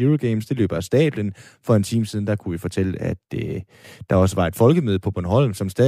Eurogames, det løber af stablen. For en time siden, der kunne vi fortælle, at øh, der også var et folkemøde på Bornholm, som